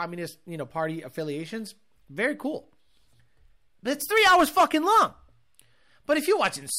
communist, you know, party affiliations, very cool. But it's three hours fucking long. But if you watch